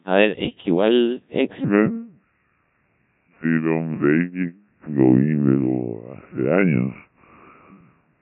a ver, es que igual X-Men, sí, el hombre X lo vi, pero hace años.